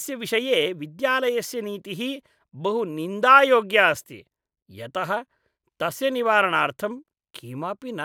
विषये विद्यालयस्य नीतिः बहु निन्दायोग्या अस्ति, यतः तस्य निवारणार्थं किमपि